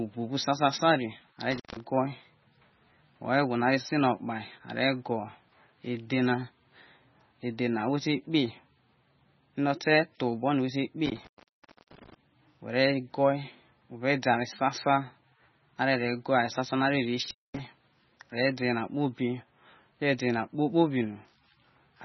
buo bu sosu re are go̱e who egwo na re se no okpae are go edhe na, edhe na we te kpei ino ote tho we obo no we ta kpei we re g̱o̱e were de̱ eware sasa on are ro goe eware sasa no are ro are de eyl na kpobi we je de eware na kpokpobi no